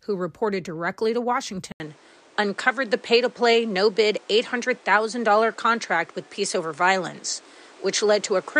who reported directly to Washington, uncovered the pay to play, no bid $800,000 contract with Peace Over Violence, which led to a